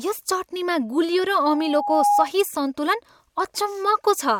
यस चटनीमा गुलियो र अमिलोको सही सन्तुलन अचम्मको छ।